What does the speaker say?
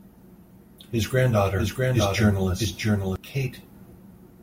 His granddaughter is journalist Kate